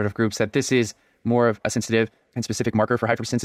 groups that this is more of a sensitive and specific marker for hypersensitivity.